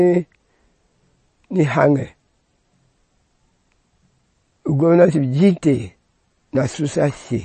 ni haŋe ugounati uji inte na shushashe